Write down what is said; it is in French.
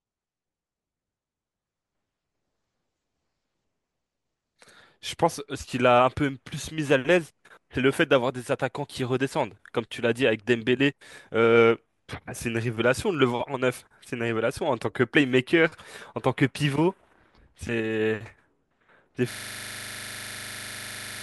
Je pense euh, ce qu'il a un peu plus mis à l'aise, c'est le fait d'avoir des attaquants qui redescendent. Comme tu l'as dit avec Dembélé, euh, c'est une révélation de le voir en neuf. C'est une révélation en tant que playmaker, en tant que pivot, c'est c'est